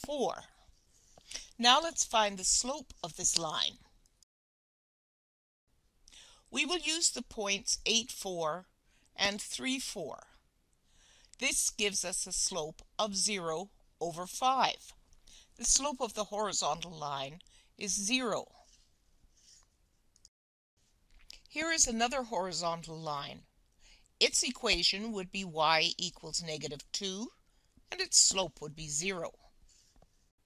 4. Now let's find the slope of this line. We will use the points 8, 4 and 3, 4. This gives us a slope of 0 over 5. The slope of the horizontal line is 0. Here is another horizontal line its equation would be y equals negative 2, and its slope would be 0.